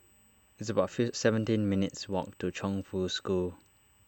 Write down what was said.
it's about seventeen minutes' walk to Chongfu School